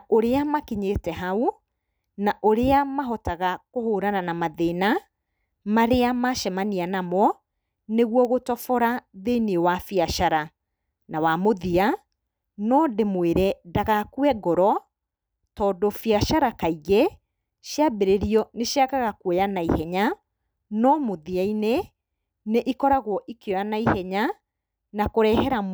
ũrĩa makinyĩte hau na ũrĩa mahotaga kũhũrana na mathĩna marĩa macemania na mo nĩguo gũtobora thĩiniĩ wa biacara na wa mũthia nondĩmwĩre ndagakue ngoro tondũ biacara kaingĩ cia mbĩrĩrio nĩciagaga kwoya na ihenya no mũthia inĩ nikoragwo ikĩoya na ihenya na kũrehera